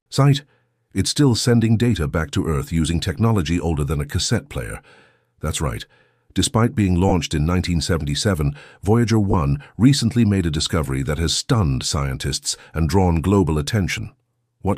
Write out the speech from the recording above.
site, it's still sending data back to Earth using technology older than a cassette player. That's right. Despite being launched in 1977, Voyager 1 recently made a discovery that has stunned scientists and drawn global attention. What